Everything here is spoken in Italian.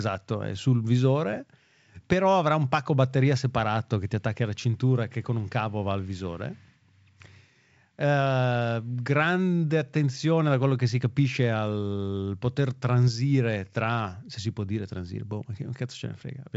esatto, è sul visore, però avrà un pacco batteria separato che ti attacca alla cintura e che con un cavo va al visore. Uh, grande attenzione da quello che si capisce al poter transire tra, se si può dire transire, boh, ma che cazzo ce ne frega, abbiamo